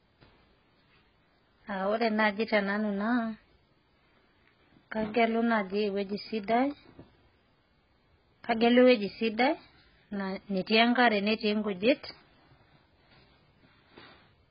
Ore naaji te nanu naa kagelu naaji eweji sidai netii enkare netii inkujit